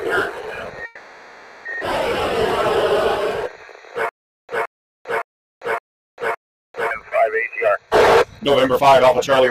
N5ACR. November 5, Alpha Charlie